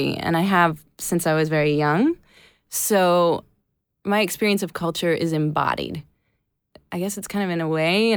and I have since I was very young. So my experience of culture is embodied. I guess it's kind of, in a way, an